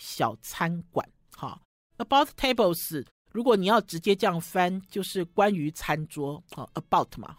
小餐馆哈。About tables，如果你要直接这样翻，就是关于餐桌啊。About 嘛，